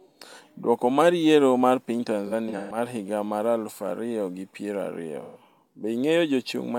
dwoko mar yiero mar piny Tanzania mar higa mar aluf ariyo gi piero ariyo : Be ing'eyo jochung'